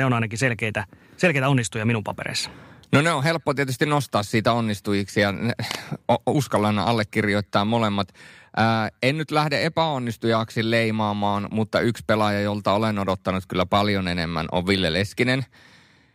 on ainakin selkeitä, selkeitä onnistuja minun papereissa. No ne on helppo tietysti nostaa siitä onnistujiksi ja uskallan allekirjoittaa molemmat. Ää, en nyt lähde epäonnistujaksi leimaamaan, mutta yksi pelaaja, jolta olen odottanut kyllä paljon enemmän, on Ville Leskinen –